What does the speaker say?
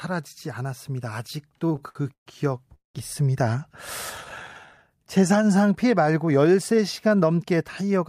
사라지지 않았습니다. 아직도 그 기억 있습니다. 재산상 피해 말고 13시간 넘게 타이어가